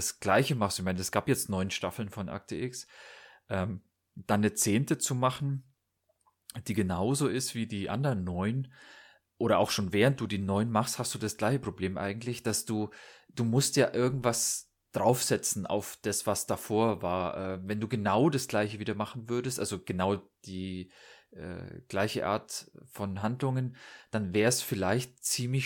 Gleiche machst. Ich meine, es gab jetzt neun Staffeln von Akte X. Ähm, dann eine zehnte zu machen, die genauso ist wie die anderen neun, oder auch schon während du die neun machst, hast du das gleiche Problem eigentlich, dass du, du musst ja irgendwas draufsetzen auf das, was davor war. Äh, wenn du genau das gleiche wieder machen würdest, also genau die äh, gleiche Art von Handlungen, dann wäre es vielleicht ziemlich